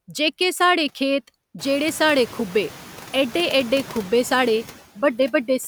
जेह्‌के साढ़े, खेत जेह्ड़े साढ़े खुबे, एड्डे एड्डे खुबे साढ़े, बड्डे बड्डे